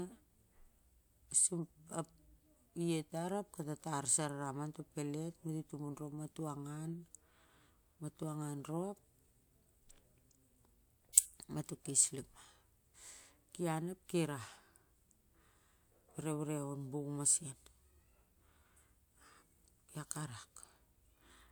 yet rop tar ap a tatar sara ra ma onto pellet ap an ap ki rah rewrew ep bong masen ap ian ka rak